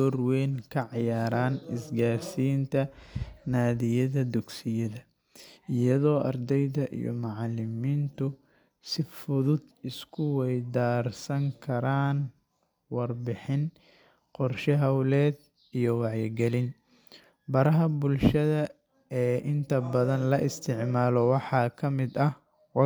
door weyn ka ciyaaraan isgaarsiinta naadiyada dugsiyada, iyadoo ardayda iyo macallimiintu si fudud isku weydaarsan karaan warbixin, qorshe hawleed, iyo wacyigelin. Baraha bulshada ee inta badan la isticmaalo waxaa ka mid ah